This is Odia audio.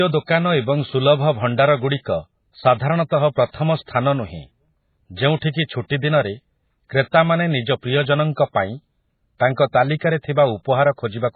ଦୋକାନ ଏବଂ ସୁଲଭ ଭଣ୍ଡାର ଗୁଡ଼ିକ ସାଧାରଣତଃ ପ୍ରଥମ ସ୍ଥାନ ନୁହେଁ, ଯେଉଁଠିକି ଛୁଟିଦିନରେ କ୍ରେତାମାନେ ନିଜ ପ୍ରିୟଜନଙ୍କ ପାଇଁ ତାଙ୍କ ତାଲିକାରେ ଥିବା ଉପହାର ଖୋଜିବାକୁ